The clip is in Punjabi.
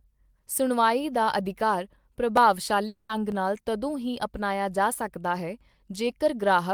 ਸੁਣਵਾਈ ਦਾ ਅਧਿਕਾਰ ਪ੍ਰਭਾਵਸ਼ਾਲੀ ਢੰਗ ਨਾਲ ਤਦੋਂ ਹੀ ਅਪਣਾਇਆ ਜਾ ਸਕਦਾ ਹੈ ਜੇਕਰ ਗ੍ਰਾਹਕ